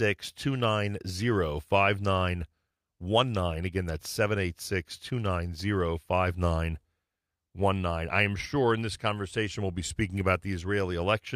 290 5919. Again, that's 786 290 5919. I am sure in this conversation we'll be speaking about the Israeli elections.